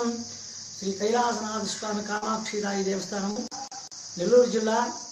శ్రీ కైలాసనాథ స్వామి కామాక్షితాయి దేవస్థానము నెల్లూరు జిల్లా